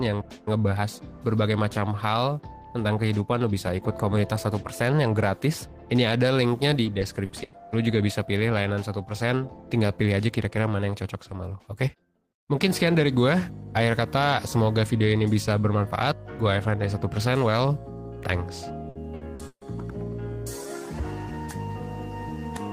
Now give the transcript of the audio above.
yang ngebahas berbagai macam hal tentang kehidupan, lo bisa ikut komunitas 1% yang gratis. Ini ada linknya di deskripsi. Lo juga bisa pilih layanan 1%, tinggal pilih aja kira-kira mana yang cocok sama lo, oke? Okay? Mungkin sekian dari gue. Akhir kata, semoga video ini bisa bermanfaat. Gue Evan dari 1%, well, thanks.